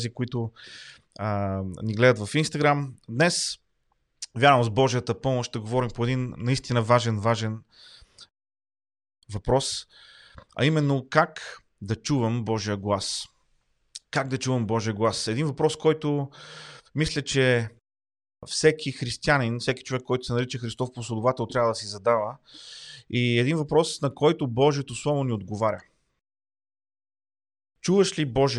които а, ни гледат в Instagram. Днес, вярвам с Божията помощ, ще говорим по един наистина важен, важен въпрос, а именно как да чувам Божия глас. Как да чувам Божия глас? Един въпрос, който мисля, че всеки християнин, всеки човек, който се нарича Христов последовател, трябва да си задава. И един въпрос, на който Божието Слово ни отговаря. Чуваш ли Божия